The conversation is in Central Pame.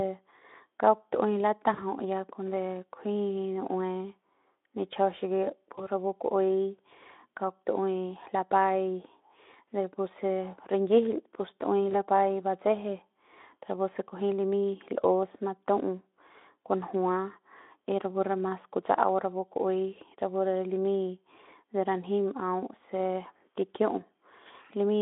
kauk tu'ui lata'jaú ya cuande kujui nu'uem nichjau xikiuk pu rapu ku'uei kauk tu'ui lapaai de puse ringjil pues tu'ui lapaai batsje rapu se kunji limiñ l'us matu'u, kunjua y rapu re mas kutsa'au rapu ku'uei rapu re limiñ de ranji ma'au se kikiu'u limiñ